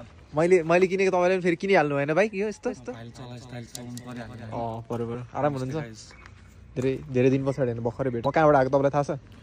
मैले मैले किनेको तपाईँले पनि फेरि किनिहाल्नु भएन बाइक यो यस्तो पऱ्यो पऱ्यो आराम हुनुहुन्छ धेरै धेरै दिन पछाडि होइन भर्खरै भेटायो म कहाँबाट आएको तपाईँलाई थाहा छ